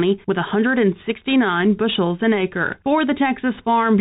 with 169 bushels an acre. For the Texas Farm